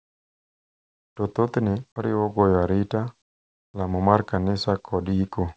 To thothne oriwo goyo arita, lamo mar kanisa, kod iko.